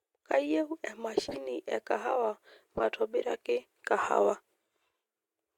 kayieu emashini ekahawa matobiraki kahawa